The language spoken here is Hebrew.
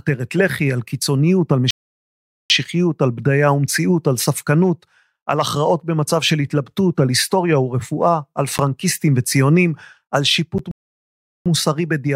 מחתרת לח"י, על קיצוניות, על משיחיות, על בדיה ומציאות, על ספקנות, על הכרעות במצב של התלבטות, על היסטוריה ורפואה, על פרנקיסטים וציונים, על שיפוט מוסרי בדיעבד. דיברנו